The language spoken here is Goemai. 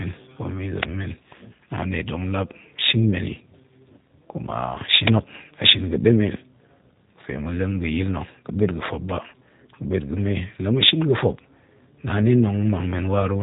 zem men, naan nɗe tong lap shin men yi, kuma shin hok, a shin ga̱ɗemen ga̱fe ma̱leng ga̱yil nna̱ ga̱pet ga̱fop ba, ga̱bet ga̱me, lama̱ shin top, naan ɗin tong mang men waru